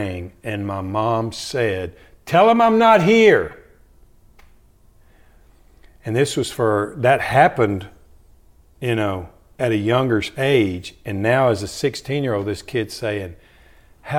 rang and my mom said, Tell him I'm not here. And this was for, that happened, you know, at a younger age. And now, as a 16 year old, this kid's saying, How